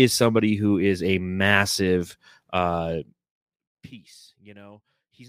is somebody who is a massive uh piece. You know, he's